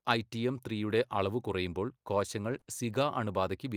IFITM ത്രീയുടെ അളവ് കുറയുമ്പോൾ കോശങ്ങൾ സിക അണുബാധയ്ക്ക്